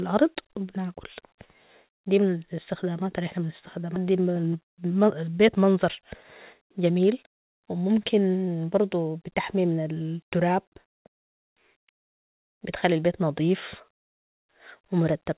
الأرض وبنأكل دي من الاستخدامات النحن بنستخدما بتدي البيت منظر جميل وممكن برضو بتحمي من التراب بتخلي البيت نظيف ومرتب